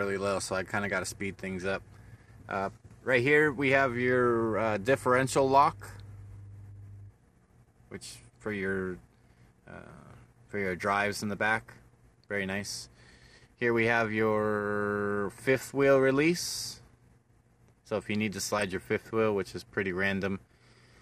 really low, so I kind of got to speed things up. Uh, right here, we have your uh, differential lock, which for your uh, for your drives in the back, very nice. Here we have your fifth wheel release. So if you need to slide your fifth wheel, which is pretty random,